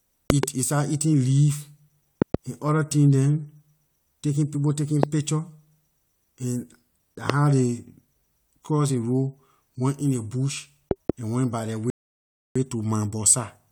aay start eating leaf and other tins dem and dah how ley cross ley road went in ley bush and went by their way to mabosaa,